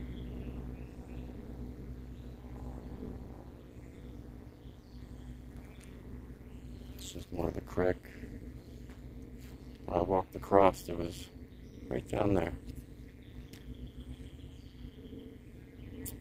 This is more of the creek. When I walked across, it was right down there.